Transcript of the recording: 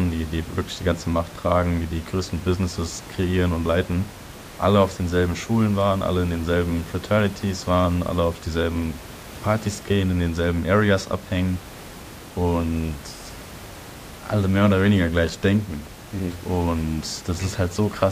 die, die wirklich die ganze Macht tragen, die die größten Businesses kreieren und leiten, alle auf denselben Schulen waren, alle in denselben Fraternities waren, alle auf dieselben Partys gehen, in denselben Areas abhängen und alle mehr oder weniger gleich denken. Mhm. Und das ist halt so krass,